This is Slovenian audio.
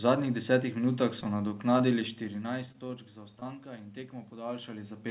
zadnjih desetih minutah so nadoknadili štirinajst točk zaostanka in tekmo podaljšali za